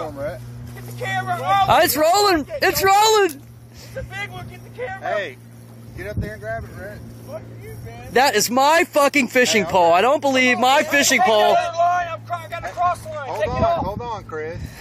for him, Rhett. Get the camera. Oh, oh it's rolling. it's rolling. It's a big one. Get the camera. Hey, get up there and grab it, Rhett. Look at you, man. That is my fucking fishing hey, pole. Right. I don't believe on, my man. fishing hey, pole. Line. I'm, I got a cross line. Hold Take on, it off. hold on, Chris.